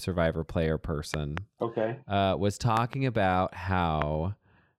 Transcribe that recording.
Survivor player person, okay, uh, was talking about how